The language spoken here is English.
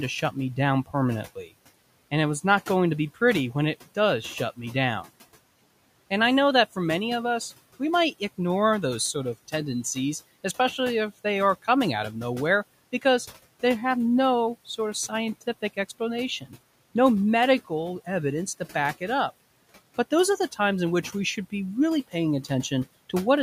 to shut me down permanently and it was not going to be pretty when it does shut me down. And I know that for many of us, we might ignore those sort of tendencies, especially if they are coming out of nowhere, because they have no sort of scientific explanation, no medical evidence to back it up. But those are the times in which we should be really paying attention to what